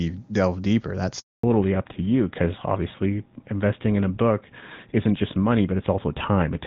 delve deeper. That's totally up to you because obviously, investing in a book isn't just money, but it's also time. It